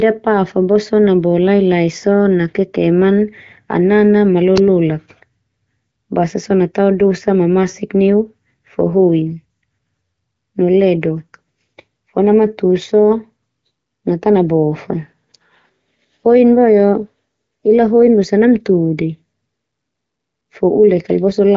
pa fo boso nabo lai-lai so na keke man anana ma lololak. Basa so na tao dosa ma masik neu fo hoin no ledo fo namatu so, na ta nabo fa. Hoin boe o ela hoin losa namtu de, fo ulek kal boso